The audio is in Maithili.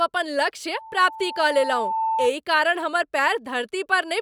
अपन लक्ष्य प्राप्ति कऽ लेलहुँ , एहि कारण हमर पैर धरती पर नहि